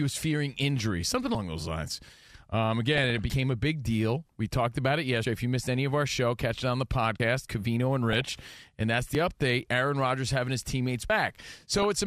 was fearing injury, something along those lines. Um, again, it became a big deal. We talked about it yesterday. If you missed any of our show, catch it on the podcast, Covino and Rich. And that's the update Aaron Rodgers having his teammates back. So it's a